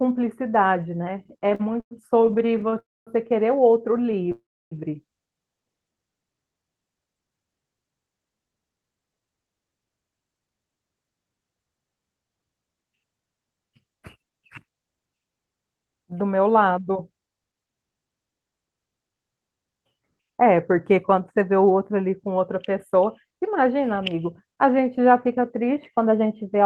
cumplicidade, né? É muito sobre você querer o outro livre. Do meu lado. É, porque quando você vê o outro ali com outra pessoa, imagina, amigo, a gente já fica triste quando a gente vê